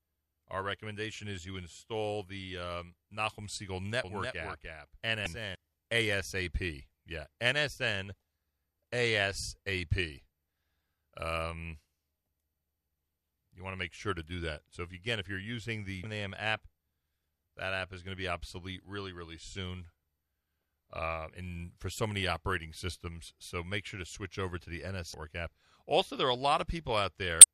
our recommendation is you install the um, Nachum Segal Network app, NSN ASAP. Yeah, NSN ASAP. Um, you want to make sure to do that. So if you, again, if you're using the JM&AM app, that app is going to be obsolete really, really soon. Uh, and for so many operating systems, so make sure to switch over to the NSN Network app. Also, there are a lot of people out there.